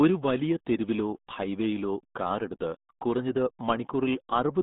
ഒരു വലിയ തെരുവിലോ ഹൈവേയിലോ കാർ എടുത്ത് കുറഞ്ഞത് മണിക്കൂറിൽ അറുപത്